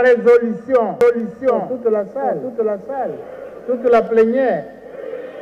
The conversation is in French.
résolution oh, Toute la salle, toute la plénière.